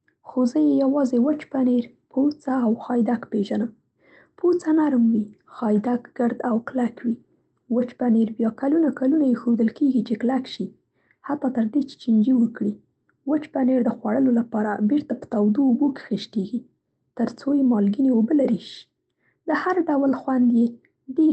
خو زه یوازې وچ پنېر، پوڅه، او خایدک پنېر پېژنم. پوڅه نرم وي. خایدک ګرد او کلک وي. وچ پنېر بیا کلونه کلونه اېښودل کېږي چې کلک شي، حتی تر دې چې چینجي وکړي. وچ پنیر د خوړلو لپاره بېرته په تودو اوبو کې خیشتېږي تر څو یې مالګینې اوبه لرې شي. د هر ډول خوند یې ډېر